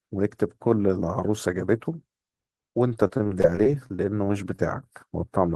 ونكتب كل اللي العروسة جابته وانت تمضي عليه لانه مش بتاعك هو بتاع